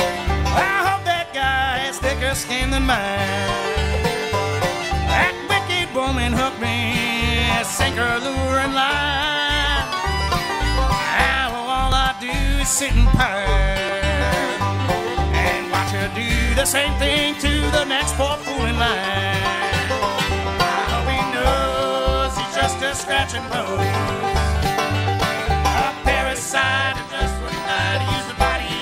than mine. That wicked woman hooked me, sinker, lure, and line. Now all I do is sit and pine and watch her do the same thing to the next poor fool in line. All we know is he's just a scratch and bone.